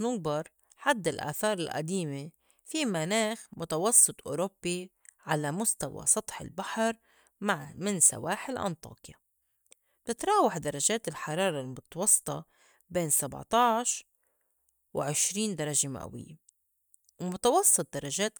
الصنوْبر حد الآثار القديمة في مناخ متوسّط أوروبّي على مُستوى سطْح البحر مع من سواحل أنطاكيا. تتراوح درجات الحرارة المتوسْطة بين سبع طاعش وعشرين درجة مِئويّة، ومتوسّط درجات